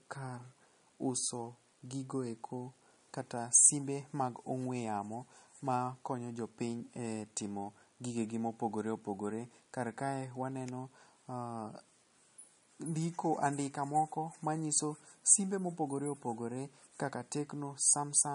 kar uso gigoeko kata simbe mag ong'we yamo makonyo jopiny e timo gigegi mopogore opogore. Karkae waneno andika moko manyiso simbe mopogore opogore kaka tecno, samsung,